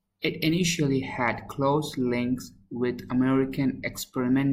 It initially had close links with American experimental